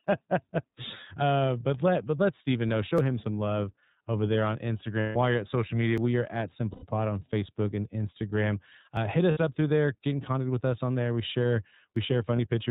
uh, but let but let Steven know. Show him some love over there on Instagram. While you're at social media, we are at Simpler Pod on Facebook and Instagram. Uh, hit us up through there. Get in contact with us on there. We share we share funny pictures.